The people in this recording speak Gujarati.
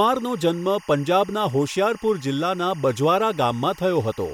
કુમારનો જન્મ પંજાબના હોશિયારપુર જિલ્લાના બજવારા ગામમાં થયો હતો.